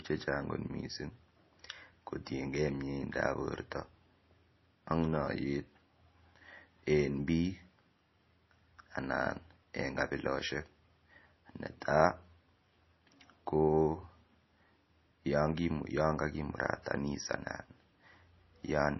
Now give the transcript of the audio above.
chechang kot mising kotienkei mieindap borto ak noiyet en biik anan en kabiloshek netai ko yon kakimuratanis anan yon